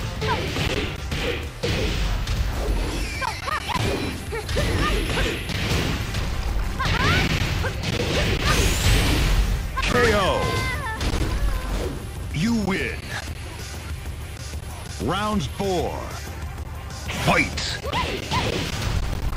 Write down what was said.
Round four. Fight!